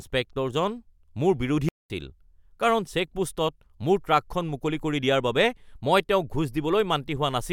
ইঞ্চপেক্টৰজন মোৰ বিৰোধী আছিল কাৰণ চেকপোষ্টত মোৰ ট্ৰাকখন মুকলি কৰি দিয়াৰ বাবে মই তেওঁক ঘোচ দিবলৈ মান্তি হোৱা